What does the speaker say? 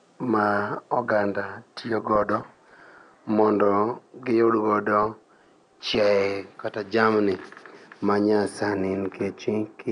ma oganda tiyo godo mondo giyud godo chiae kata jamni manyasani nikech